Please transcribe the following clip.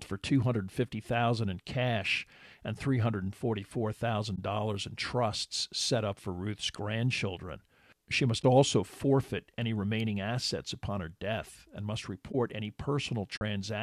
for $250,000 in cash and $344,000 in trusts set up for Ruth's grandchildren. She must also forfeit any remaining assets upon her death and must report any personal transaction